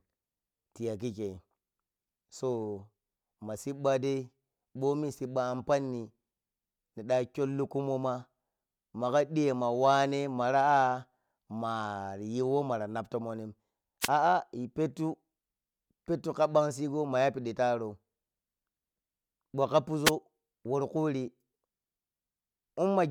tiya kikkei sa ma sibba dai bomi sibba an panni niɗa kyolli kumoma maga diyema wanen mara ah mariyi wonmara nap tomonni ah-ah pettu, pettu ka ban sigo ma yapidi tarou. Bho ka puȝo woro kuri umma